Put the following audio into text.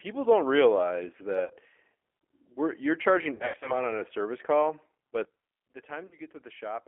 people don't realize that we're you're charging X amount on a service call, but the time get to the shop